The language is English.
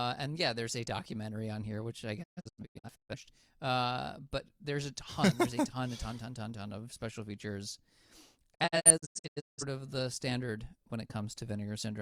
and yeah, there's a documentary on here, which I guess is maybe not finished. Uh, but there's a ton, there's a ton, a ton, ton, ton, ton of special features, as is sort of the standard when it comes to Vinegar Syndrome.